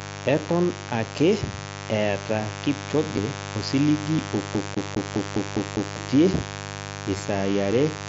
Eton aake eeta Kipchoge osiligi okwetie isaai are